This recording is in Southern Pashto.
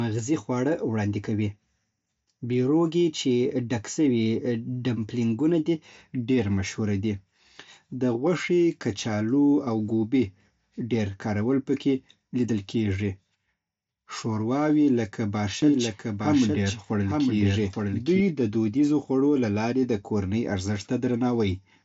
مغذي خواړه وړاندې کوي. پیروګي چې ډک سوي ډمپلینګونه دي، ډېر مشهور دي. د غوښې، کچالو، او ګوبۍ ډېر کارول پکې لیدل کېږي. ښورواوې لکه بارشچ هم ډېره خوړل کېږي. دوی د دودیزو خوړو له لارې د کورنۍ ارزښت ته درناوی